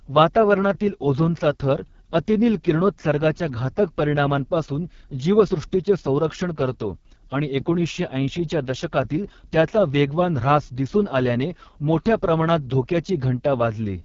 वातावरणातील ओझोनचा थर अतिनील किरणोत्सर्गाच्या घातक परिणामांपासून जीवसृष्टीचे संरक्षण करतो, आणि एकोणीसशे ऐंशी च्या दशकातील त्याचा वेगवान ऱ्हास दिसून आल्याने मोठ्या प्रमाणात धोक्याची घंटा वाजली.